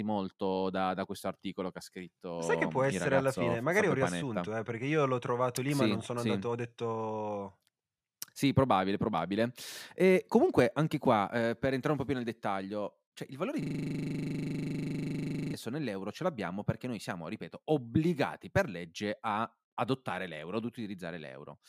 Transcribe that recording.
molto da, da questo articolo che ha scritto. Sai che può essere alla fine, magari un riassunto, eh, perché io l'ho trovato lì, ma sì, non sono sì. andato, ho detto sì, probabile, probabile. E comunque, anche qua, eh, per entrare un po' più nel dettaglio, cioè il valore adesso nell'euro ce l'abbiamo perché noi siamo, ripeto, obbligati per legge a adottare l'euro, ad utilizzare l'euro.